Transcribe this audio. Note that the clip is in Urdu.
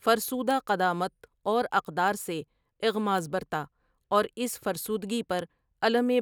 فرسودہ قدامت اور اقدار سے اغماض برتا اور اس فرسودگی پر علم